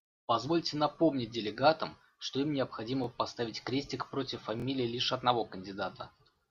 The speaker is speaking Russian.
Позвольте напомнить делегатам, что им необходимо поставить крестик против фамилии лишь одного кандидата.